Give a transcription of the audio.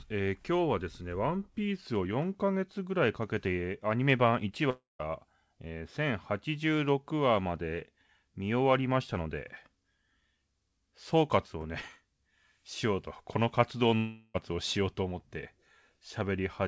えー、今日はですね、ワンピースを4ヶ月ぐらいかけて、アニメ版1話ら、えー、1086話まで見終わりましたので、総括をね、しようと、この活動の括をしようと思って喋り始